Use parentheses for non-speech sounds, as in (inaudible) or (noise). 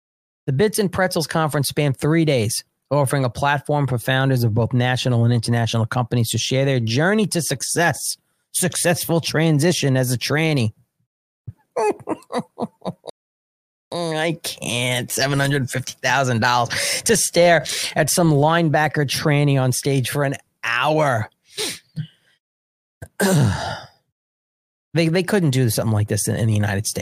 The Bits and Pretzels conference spanned three days, offering a platform for founders of both national and international companies to share their journey to success, successful transition as a tranny. (laughs) I can't. $750,000 to stare at some linebacker tranny on stage for an hour. (sighs) they they couldn't do something like this in, in the United